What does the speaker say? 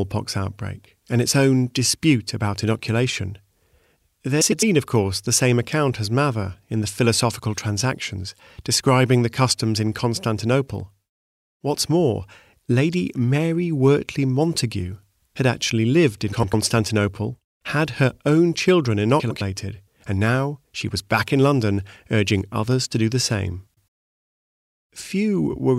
smallpox outbreak and its own dispute about inoculation. They'd seen, of course, the same account as Mather in the Philosophical Transactions, describing the customs in Constantinople. What's more, Lady Mary Wortley Montagu had actually lived in Constantinople, had her own children inoculated, and now she was back in London urging others to do the same. Few were